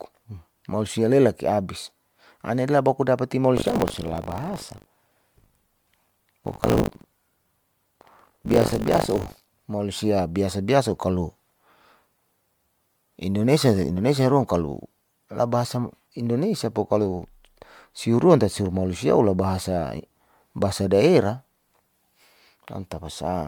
malosia lelak'i abis aninla bakudapa timalosiam sela bahasa. Pokalo biasa biasa oh malosia biasa biasa okalo indonesa haruan kalo la bahasa indonesia pokalo siruan tati silamalusia ola bahasa daerah, anta pasm